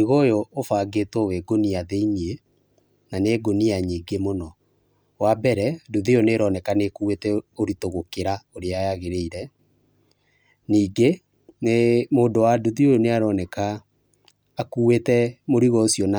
mũrigo ũyũ ũbangĩtwo wĩ ngũnia thĩinĩ na nĩ ngũnia nyingĩ mũno, wa mbere nduthi ĩyo nĩronekana nĩ ĩkuĩte ũrito gũkĩra ũrĩa yagĩrĩire ningĩ mũndũ wa nduthi ũyũ nĩ aroneka akuĩte mũrigo ũcio na